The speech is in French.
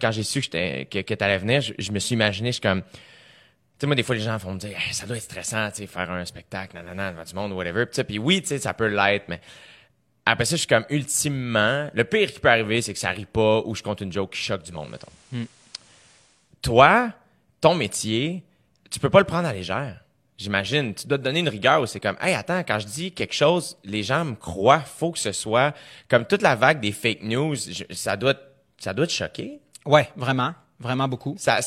j'ai su que, tu allais venir, je, me suis imaginé, je suis comme sais, moi, des fois, les gens vont me dire, ça doit être stressant, tu sais, faire un spectacle, nanana, devant du monde, whatever. Puis, oui, tu sais, ça peut l'être, mais après ça, je suis comme, ultimement, le pire qui peut arriver, c'est que ça n'arrive pas ou je compte une joke qui choque du monde, mettons. Hmm. Toi, ton métier, tu peux pas le prendre à légère. J'imagine, tu dois te donner une rigueur où c'est comme, hey, attends, quand je dis quelque chose, les gens me croient, faut que ce soit comme toute la vague des fake news, ça doit, ça doit te choquer. Ouais, vraiment vraiment beaucoup. Ça,